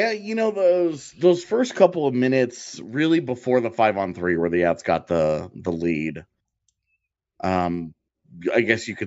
you know those those first couple of minutes, really before the five on three, where the Avs got the the lead. Um, I guess you could